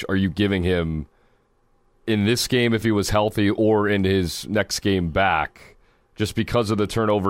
are you giving him in this game if he was healthy or in his next game back just because of the turnover